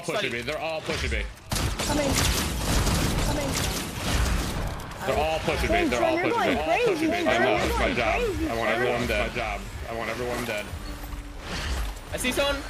pushing me. They're all pushing me. Coming. They're all pushing me. They're all pushing going me. Crazy, I know. It's my job. I want everyone dead.